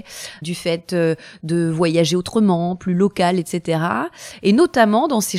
du fait de voyager autrement, plus local, etc. Et notamment dans ses